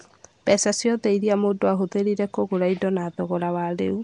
Mbeca ciothe iria mũndũ ahũthĩrire kũgũra indo na thogora wa rĩu